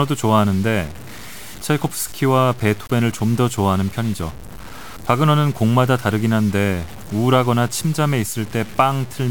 좋아하는데 차이프스키와 베토벤을 좀 더 좋아하는 편이죠. 바그너는 곡마다 다르긴 한데 우울하거나 침잠에 있을 때 빵